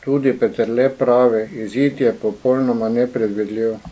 Tudi Peterle pravi: "Izid je popolnoma nepredvidljiv